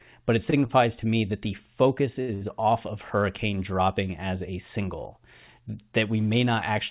but it signifies to me that the focus is off of Hurricane dropping as a single. That we may not actually